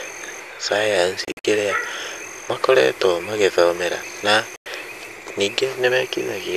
cayanici kĩrĩa makoretwo magĩthomera , na ningĩ nĩmekithagio